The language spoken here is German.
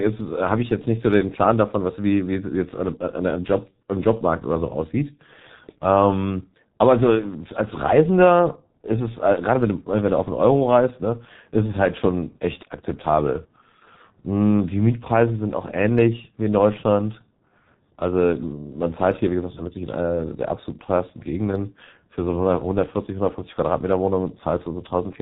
ist, habe ich jetzt nicht so den Plan davon, was wie, wie es jetzt an, an, an Job, im Jobmarkt oder so aussieht. Ähm, aber also als Reisender ist es, äh, gerade wenn du, wenn du auf den Euro reist, ne, ist es halt schon echt akzeptabel. Mm, Die Mietpreise sind auch ähnlich wie in Deutschland. Also man zahlt hier, wie gesagt, wirklich in einer der absolut teuersten Gegenden. Für so eine 100 140, 150 Quadratmeter Wohnung zahlst du so 1400